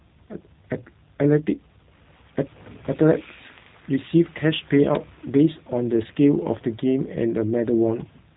athletes receive cash payouts based on the scale of the game and medal won